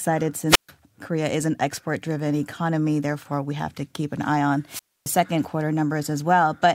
excited since Korea is an export driven economy. Therefore, we have to keep an eye on second quarter numbers as well. But